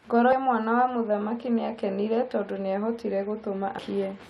Ngoroinĩ mwana wa mũthamaki nĩakenire tondũ nĩahotire gũtũma amwĩtĩkie.